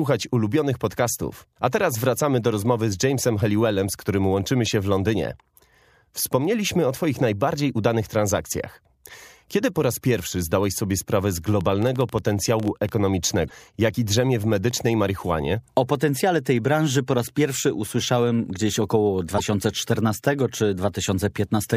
słuchać ulubionych podcastów. A teraz wracamy do rozmowy z Jamesem Halliwellem, z którym łączymy się w Londynie. Wspomnieliśmy o Twoich najbardziej udanych transakcjach. Kiedy po raz pierwszy zdałeś sobie sprawę z globalnego potencjału ekonomicznego, jaki drzemie w medycznej marihuanie? O potencjale tej branży po raz pierwszy usłyszałem gdzieś około 2014 czy 2015